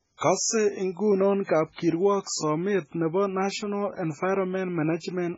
Kose ingunon kapkirwok somet nebo National Environment Management